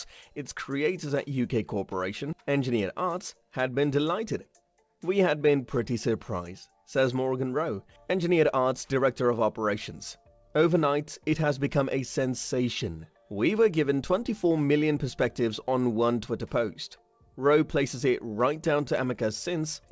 its creators at UK Corporation, Engineered Arts, had been delighted. We had been pretty surprised, says Morgan Roe, Engineered Arts Director of Operations. Overnight, it has become a sensation. We were given 24 million perspectives on one Twitter post. Roe places it right down to Ameca since